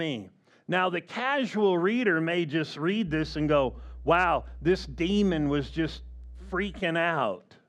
me. Now, the casual reader may just read this and go, wow, this demon was just freaking out